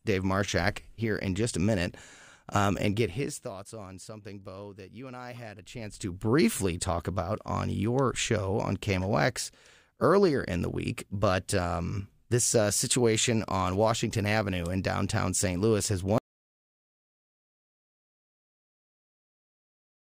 Dave Marshak, here in just a minute. Um, and get his thoughts on something, Bo, that you and I had a chance to briefly talk about on your show on KMOX earlier in the week. But um, this uh, situation on Washington Avenue in downtown St. Louis has once Um,